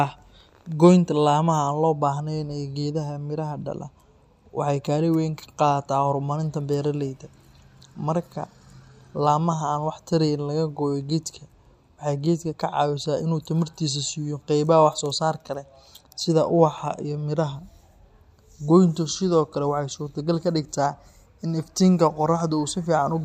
goynta laamaha aan loo baahnayn ee geedaha midhaha dhala waxay kaalin weyn ka qaadataa horumarinta beeralayda. Marka laamaha aan wax tarayn laga gooyo geedka, waxay geedka ka caawisaa in uu tamartiisa siiyo qaybaha wax soo saar leh sida ubaxa iyo midhaha. Goyntu sidoo kale waxay suurtagal ka dhigtaa in iftiinka qorraxda uu si fiican u